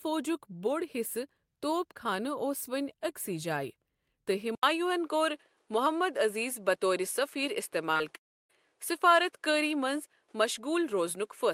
فوجُک بوٚڈ حصہٕ توپ خانہٕ اوس وۄنہِ أكۍ سٕے جایہ، تہٕ ہمایوں ہن کوٚر محمد عزیز بطورِ سفیر استعمال سفارت کٲری منٛز مشغول روزنُک فٲصلہٕ۔